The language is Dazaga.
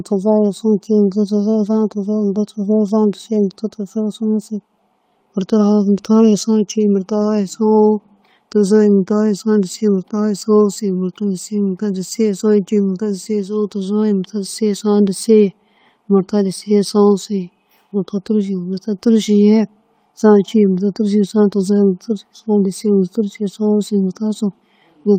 tuzoo saã cûu murta tuzoo saã tuzoo murta tuzoo saã disii murta tuzoo saã ussu murta foo murta foo ye saã cûu murta foo ye saã tuzoo murta foo ye saã disii murta foo saã ussu murta disii murta disii ye saã cûu murta disii ye saã tuzoo murta disii ye saã disii murta disii saã ussu murta tûrusuu murta tûrusuu ye saã cûu murta tûrusuu ye saã tuzoo murta tûrusuu ye saã disii murta tûrusuu saã ussu murta ussu murta